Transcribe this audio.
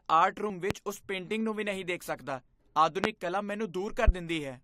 Art room ਵਿੱਚ ਉਸ painting ਨੂੰ ਵੀ ਨਹੀਂ ਦੇਖ ਸਕਦਾ, ਆਧੁਨਿਕ ਕਲਾ ਮੈਨੂੰ ਦੂਰ ਕਰ ਦਿੰਦੀ ਹੈ।